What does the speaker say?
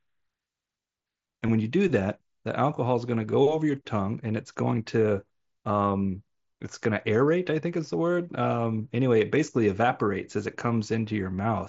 and when you do that, the alcohol is going to go over your tongue and it's going to um it's going to aerate, I think is the word. Um anyway, it basically evaporates as it comes into your mouth